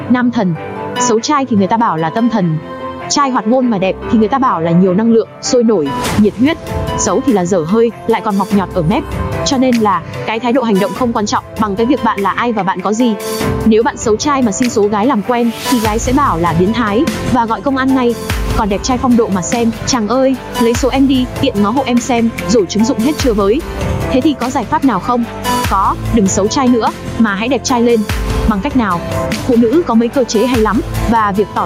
nam thần xấu trai thì người ta bảo là tâm thần trai hoạt ngôn mà đẹp thì người ta bảo là nhiều năng lượng sôi nổi nhiệt huyết xấu thì là dở hơi lại còn mọc nhọt ở mép cho nên là cái thái độ hành động không quan trọng bằng cái việc bạn là ai và bạn có gì nếu bạn xấu trai mà xin số gái làm quen thì gái sẽ bảo là biến thái và gọi công an ngay còn đẹp trai phong độ mà xem chàng ơi lấy số em đi tiện ngó hộ em xem rồi chứng dụng hết chưa với Thế thì có giải pháp nào không? Có, đừng xấu trai nữa, mà hãy đẹp trai lên. Bằng cách nào? Phụ nữ có mấy cơ chế hay lắm, và việc tỏ